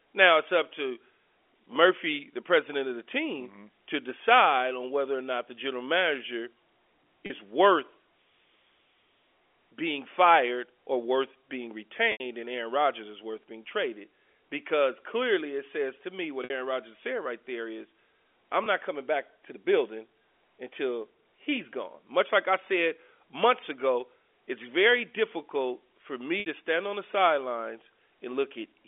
Now it's up to Murphy, the president of the team, mm-hmm. to decide on whether or not the general manager is worth being fired or worth being retained, and Aaron Rodgers is worth being traded because clearly it says to me what Aaron Rodgers said right there is, I'm not coming back to the building until he's gone. Much like I said months ago, it's very difficult for me to stand on the sidelines and look at